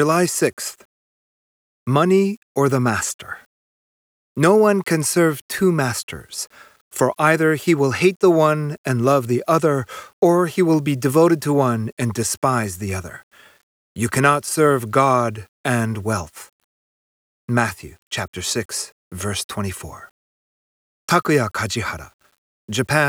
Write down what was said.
July 6th. Money or the Master. No one can serve two masters, for either he will hate the one and love the other, or he will be devoted to one and despise the other. You cannot serve God and wealth. Matthew chapter 6, verse 24. Takuya Kajihara, Japan